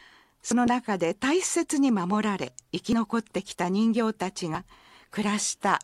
その中で大切に守られ生き残ってきた人形たちが暮らした